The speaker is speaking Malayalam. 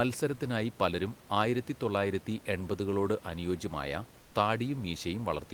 മത്സരത്തിനായി പലരും ആയിരത്തിത്തൊള്ളായിരത്തി എൺപതുകളോട് അനുയോജ്യമായ, താടിയും മീശയും